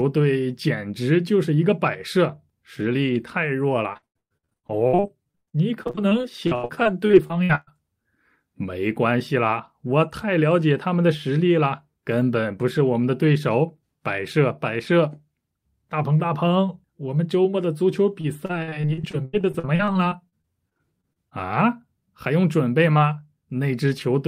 队简直就是一个摆设，实力太弱了。哦，你可不能小看对方呀。没关系啦，我太了解他们的实力了，根本不是我们的对手。摆设，摆设，大鹏，大鹏，我们周末的足球比赛你准备的怎么样了？啊，还用准备吗？那支球